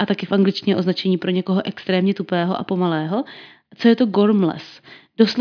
taky v angličtině označení pro někoho extrémně tupého a pomalého. Co je to gormless?